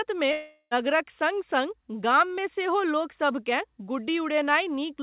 भारतमे नगरक सङ्ग सङ्ग गाममे सेहो लोकसभकेँ गुड्डी उड़ेनाय नीक